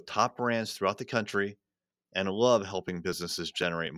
top brands throughout the country and love helping businesses generate